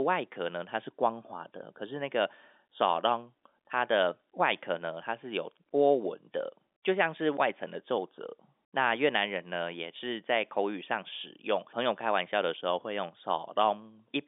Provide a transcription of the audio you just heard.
外壳呢，它是光滑的，可是那个 “sò 它的外壳呢，它是有波纹的，就像是外层的皱褶。那越南人呢，也是在口语上使用。朋友开玩笑的时候会用 s o l n g 一